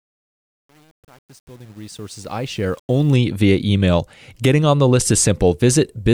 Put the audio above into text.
valuable free practice building resources I share only via email. Getting on the list is simple. Visit